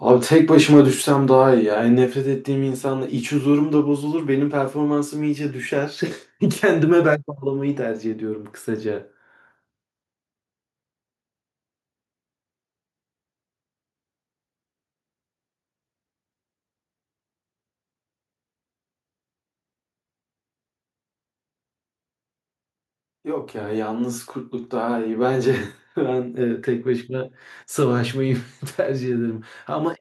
Abi tek başıma düşsem daha iyi Yani nefret ettiğim insanla iç huzurum da bozulur. Benim performansım iyice düşer. Kendime ben bağlamayı tercih ediyorum kısaca. Yok ya yalnız kurtluk daha iyi bence. Ben e, tek başıma savaşmayı tercih ederim. Ama